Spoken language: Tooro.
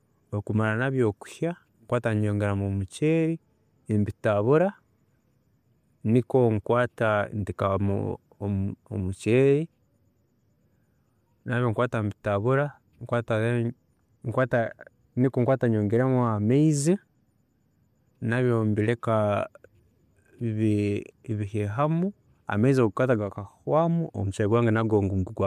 obu bikumara nabyo kushya, nkwaata nyongera omuceeri, mbitabura, nikwo nkwaata nteekamu omuceeri nabyo mbitabura, nikwo nkwaata nyongeramu amaizi, nabyo mvbireka bihya hamu, amaizi obugakukwaata gakahwaamu, omuceeri gwange nagwe niguba